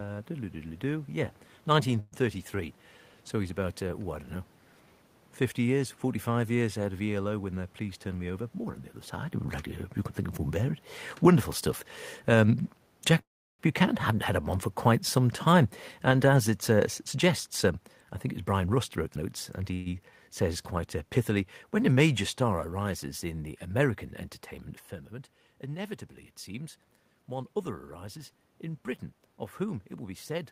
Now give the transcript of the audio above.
yeah, 1933. So he's about, uh, oh, I don't know, 50 years, 45 years out of ELO when they're Please Turn Me Over. More on the other side. You can think of Wombeard. Wonderful stuff. Um, Jack Buchanan hadn't had him on for quite some time. And as it uh, suggests, um, I think it's Brian Rust wrote the notes, and he says quite uh, pithily When a major star arises in the American entertainment firmament, inevitably, it seems, one other arises in Britain, of whom it will be said